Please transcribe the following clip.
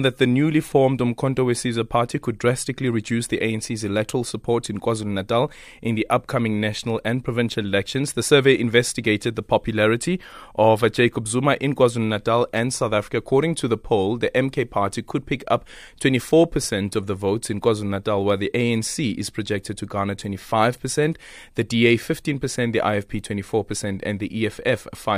that the newly formed Umkhonto Wesizwe party could drastically reduce the ANC's electoral support in KwaZulu Natal in the upcoming national and provincial elections. The survey investigated the popularity of uh, Jacob Zuma in KwaZulu Natal and South Africa. According to the poll, the MK party could pick up 24% of the votes in KwaZulu Natal, while the ANC is projected to garner 25%, the DA 15%, 10%, the IFP 24%, and the EFF